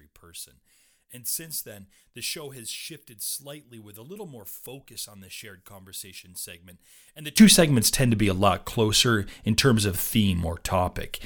person. And since then, the show has shifted slightly with a little more focus on the shared conversation segment, and the two segments tend to be a lot closer in terms of theme or topic.